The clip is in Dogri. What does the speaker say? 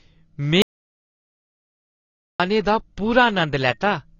मैं खाने दा पूरा नंद लैता।